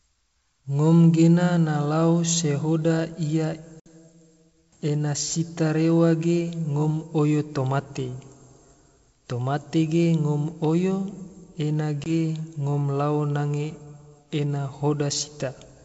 Ngom gena na lao se hoda ia ena sita rewa ge, ngom oyo tomate, tomate ge ngom oyo ena ge ngom lao nange ena hoda sita